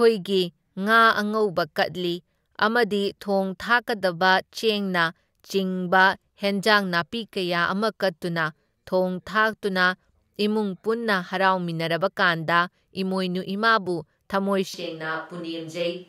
ꯑꯩꯈꯣꯏꯒꯤ ꯉꯥ ꯑꯉꯧꯕ ꯀꯠꯂꯤ, ꯑꯃꯗꯤ ꯊꯣꯡ ꯊꯥꯛꯀꯗꯕ ꯆꯦꯡꯅ ꯆꯤꯡꯕ ꯍꯦꯟꯖꯥꯡ ꯅꯥꯄꯤ ꯀꯌꯥ ꯑꯃ ꯀꯠꯇꯨꯅ ꯊꯣꯡ ꯊꯥꯛꯇꯨꯅ ꯏꯃꯨꯡ ꯄꯨꯟꯅ ꯍꯔꯥꯎꯃꯤꯟꯅꯔꯕꯀꯥꯟꯗ ꯏꯃꯣꯏꯅꯨ ꯏꯃꯥꯕꯨ ꯊꯝꯃꯣꯏ ꯁꯦꯡꯅ ꯄꯨꯅꯦꯝꯖꯩ